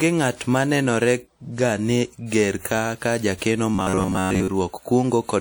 ng'at ma nenore ga ni ger kaka jakeno marwa mar riwruog kungo kod